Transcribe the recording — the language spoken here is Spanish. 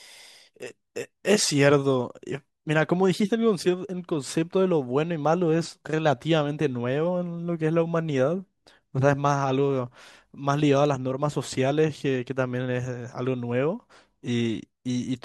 E- e- Es cierto. Y- Mira, como dijiste, el concepto, el concepto de lo bueno y malo es relativamente nuevo en lo que es la humanidad. O sea, es más algo más ligado a las normas sociales, que, que también es eh, algo nuevo. Y, y- y